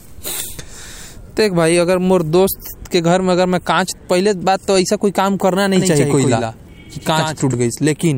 मैं अपन दोस्त ला बोलहु की भई